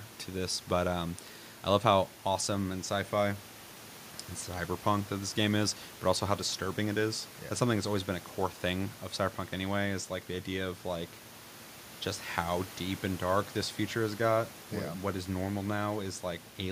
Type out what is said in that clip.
to this, but um, I love how awesome and sci-fi and cyberpunk that this game is, but also how disturbing it is. Yeah. That's something that's always been a core thing of cyberpunk anyway. Is like the idea of like just how deep and dark this future has got. Yeah. What, what is normal now is like